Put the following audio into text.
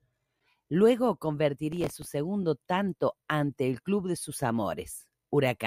Luego convertiría su segundo tanto ante el club de sus amores, Huracán.